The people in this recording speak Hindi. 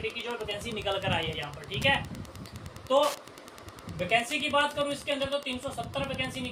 की जो वैकेंसी निकल कर आई है यहाँ पर ठीक है तो वैकेंसी की बात करूँ इसके अंदर तो 370 वैकेंसी